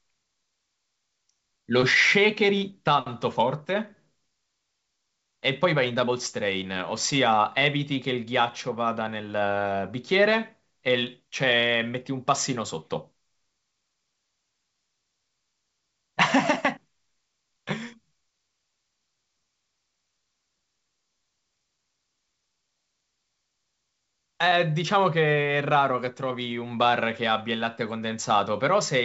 Lo shakeri tanto forte e poi vai in double strain, ossia eviti che il ghiaccio vada nel eh, bicchiere e l- cioè, metti un passino sotto. Eh, diciamo che è raro che trovi un bar che abbia il latte condensato, però se